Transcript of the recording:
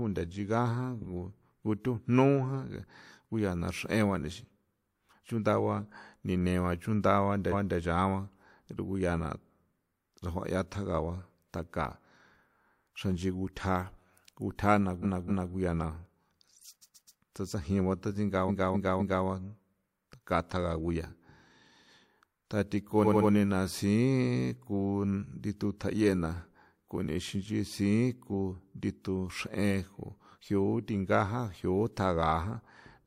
ku nda chiga jꞌan kutujnoo jan kuyiana xeꞌeguan nixi chundagua nineguan chundaguan ndayaaguan rujuyana rafuayia tjagagua taka xranchi gutja gutjana guyiana tasajinguan tatsingaguan guyia taan tikoni na siin ku nditu tayie na kuoꞌnixinchi siin ku nditu xeꞌen jiuo tingajan jiuo taga̱jan